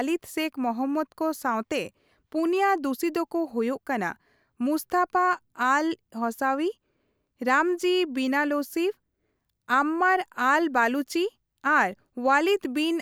Khalid Sheikh Mohammed ᱠᱚ ᱥᱟᱣᱛᱮ ᱯᱩᱱᱭᱟᱹ ᱫᱩᱥᱤ ᱫᱚᱠᱚ ᱦᱳᱭᱳᱜ ᱠᱟᱱᱟ Mustafa al Hawsawi, Ramzi bin al Shibh, Ammar al Baluchi ᱟᱨ ᱳᱣᱟᱞᱤᱫ ᱵᱤᱱ